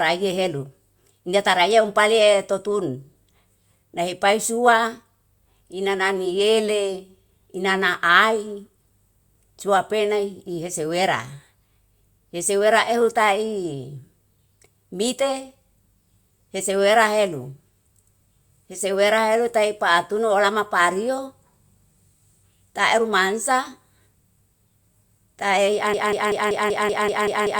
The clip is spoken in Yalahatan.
ie helu jataraie upale e tutun, naih pae sua ina nani yele inana ai sua pe nai ihese wera isi wera ehu tai mite hesewera helu. Hese wera helu tae paitunu olama pario taeru mansa tae an